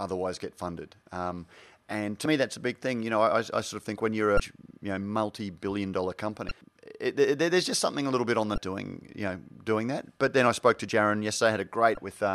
otherwise get funded. Um, and to, me, that's a big thing. You know, I, I, sort of think when you're huge, you know, multi-billion dollar company, it, it, there's just something a little bit on the doing you know doing that. But then I spoke to Jaron yesterday. I had a great with um,